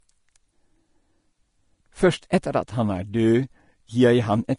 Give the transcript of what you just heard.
"Først etter at han er død, gir jeg han et